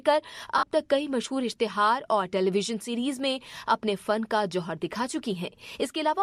लेकर अब तक कई मशहूर इश्तेहार और टेलीविजन सीरीज में अपने फन का जौहर दिखा चुकी हैं इसके अलावा